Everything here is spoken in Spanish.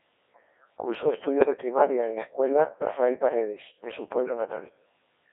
Cursó estudios de Primaria en la Escuela "Rafael Paredes", de su pueblo natal.